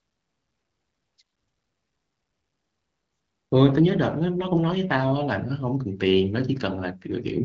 ừ tao nhớ đợt nó, nó cũng nói với tao á là nó không cần tiền nó chỉ cần là kiểu, kiểu